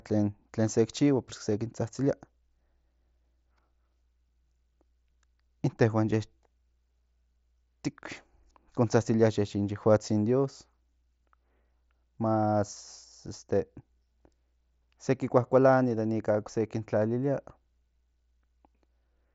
tlen se ki chihua se kin tsatsilia in yehuan ye ti kon tsatsilia in yehuatsin dios más seki kuakualani ik ako se kin tlalilia